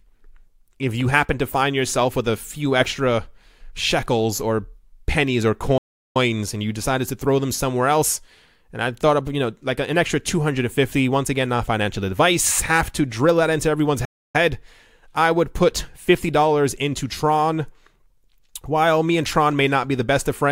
if you happen to find yourself with a few extra shekels or pennies or coins and you decided to throw them somewhere else and I thought of you know, like an extra 250, once again, not financial advice, have to drill that into everyone's head. I would put $50 into Tron. While me and Tron may not be the best of